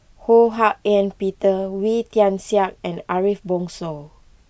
Ho Hak Ean Peter Wee Tian Siak and Ariff Bongso